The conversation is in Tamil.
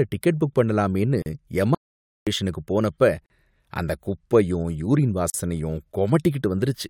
டிக்கெட் புக் பண்ணலாமேனு ஸ்டேஷனுக்கு போனப்ப, அந்த குப்பையும் யூரின் வாசனையும் கொமட்டிகிட்டு வந்துருச்சு.